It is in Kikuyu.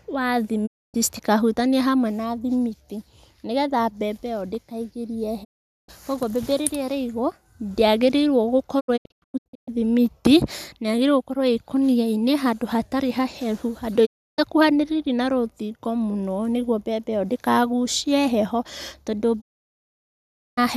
wa thimiti citikahutanie hamwe na thimiti nĩgetha mbembe ĩyo ndĩkaingĩrie koguo mbembe hĩndĩ ĩrĩa ĩraigwo, ndĩagĩrĩirwo kũhutia thimiti, na yagĩrĩirwo gũkorwo ĩ ikũnia-inĩ handũ hatarĩ hahehu, ĩtakuhanĩrĩirie na rũthingo mũno, nĩguo mbembe ĩyo ndĩkagucie heho, tondũ na